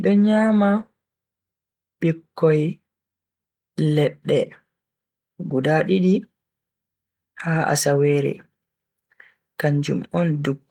Mido nyama bikkoi ledda guda didi ha asawere kanjum on